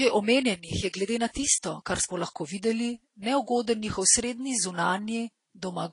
že omenjenih je glede na tisto, kar smo lahko videli, neugoden njihov srednji zunanji